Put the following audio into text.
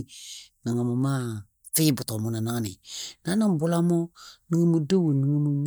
nəngɔ mou maa fɨ bʊtɔ mʊnɔ nəngani, na nən bulamo nəngɔ mou dou wo nəngɔ mou